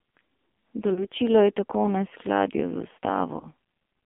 Določilo je tako v neskladju z ustavo.